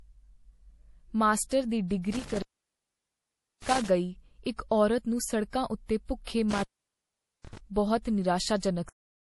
master ਦੀ degree ਗਈ ਇੱਕ ਔਰਤ ਨੂੰ ਸੜਕਾਂ ਉੱਤੇ ਭੁੱਖੇ ਬਹੁਤ ਨਿਰਾਸ਼ਾਜਨਕ